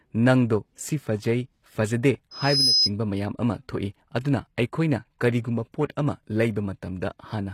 ꯅꯪꯗꯣ ꯁꯤ ꯐꯥꯖꯩ ꯐꯖꯗꯦ ꯍꯥꯏꯕꯅꯆꯤꯡꯕ ꯃꯌꯥꯝ ꯑꯃ ꯊꯣꯛꯏ ꯑꯗꯨꯅ ꯑꯩꯈꯣꯏꯅ ꯀꯔꯤꯒꯨꯝꯕ ꯄꯣꯠ ꯑꯃ ꯂꯩꯕ ꯃꯇꯝꯗ ꯍꯥꯟꯅ